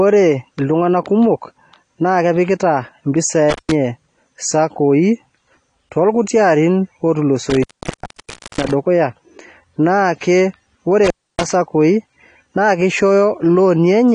Ore iltung'anak kumok, na kepikita impisai enye sakoi, torkuti arin otulusotie enedukuya, naake ore sakoi na kisho iloni enye